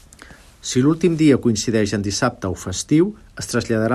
Si l'últim dia coincideix en dissabte o festiu, es traslladarà